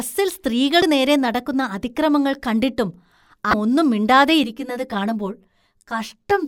ബസില്‍ സ്ത്രീകള്‍ക്ക് നേരെ നടക്കുന്ന അതിക്രമങ്ങള്‍ കണ്ടിട്ടും ഒന്നും മിണ്ടാതെയിരിക്കുന്നത് കാണുമ്പോള്‍ കഷ്ടം